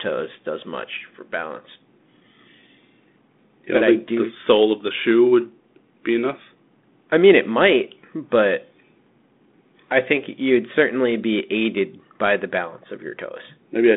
toes does much for balance. You but I do. The sole of the shoe would be enough. I mean, it might, but I think you'd certainly be aided by the balance of your toes. Maybe I